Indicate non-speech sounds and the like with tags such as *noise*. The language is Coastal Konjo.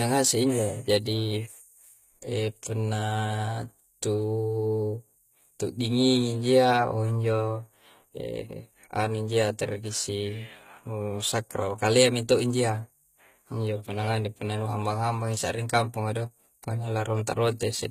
ngase injo. Jadi e punna tu *hesitation* dingingi njiyya, injo *hesitation* anu njiyya, tradisi nu sakral kalea' minto' injia. Injo punna nganui, punna nu hambang-hambangi ni sa'ring kamponga do. Punna la ronta'-ronta' isse